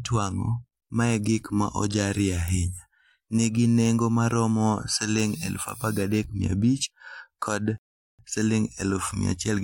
otwang'o, ma e gik ma ojarie ahinya, nigi nengo maromo Sh13,500 kod Sh150,000.